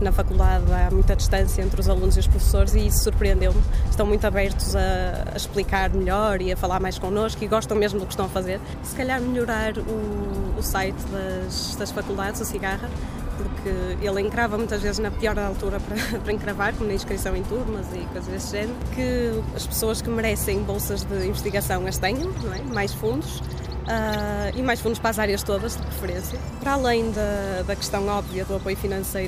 na faculdade há muita distância entre os alunos e os professores e isso surpreendeu-me. Estão muito abertos a, a, explicar melhor e a falar mais connosco e gostam mesmo do que estão a fazer. Se calhar melhorar o, o site das, das faculdades, o Cigarra, porque ele encrava muitas vezes na pior altura para, para encravar, como na inscrição em turmas e coisas desse género, que as pessoas que merecem bolsas de investigação as tenham, é? mais fundos, Uh, e mais fundos para as áreas todas, de preferência. Para além da, da questão óbvia do apoio financeiro